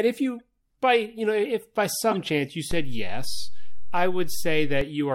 if you by you know if by some chance you said yes, I would say that you are